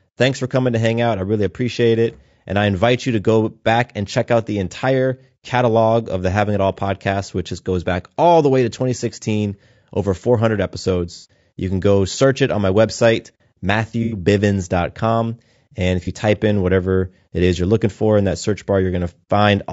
Thanks for coming to hang out. I really appreciate it. And I invite you to go back and check out the entire catalog of the Having It All podcast, which is, goes back all the way to 2016, over 400 episodes. You can go search it on my website, matthewbivens.com. And if you type in whatever it is you're looking for in that search bar, you're going to find